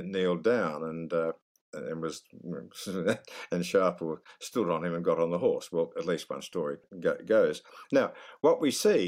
kneel down. And uh, and was and Shapur stood on him and got on the horse. Well, at least one story go- goes. Now, what we see